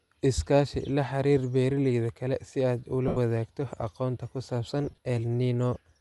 Iskaashi La xiriir beeralayda kale si aad ula wadaagto aqoonta ku saabsan El Niño.